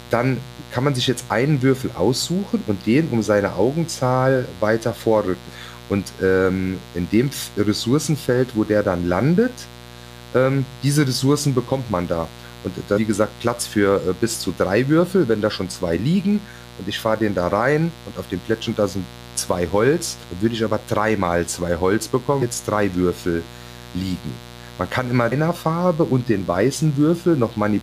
dann kann man sich jetzt einen Würfel aussuchen und den um seine Augenzahl weiter vorrücken. Und ähm, in dem Ressourcenfeld, wo der dann landet, ähm, diese Ressourcen bekommt man da. Und da wie gesagt, Platz für äh, bis zu drei Würfel, wenn da schon zwei liegen. Und ich fahre den da rein und auf dem Plättchen da sind zwei Holz. Dann würde ich aber dreimal zwei Holz bekommen, jetzt drei Würfel liegen. Man kann immer seiner Farbe und den weißen Würfel noch